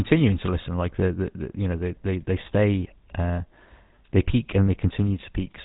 continuing to listen. Like the, the, the you know they they they stay uh, they peak and they continue to peak.